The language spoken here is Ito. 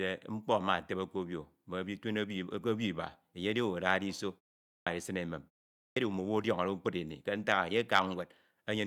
mkpọ ama élibo k’obio iba enye edi owu emi adade isi amonwu ndisin emene edi owu emi mm’owu ọdiọñọ kpukpru ini ke ntakah, enye aka ñwed enyene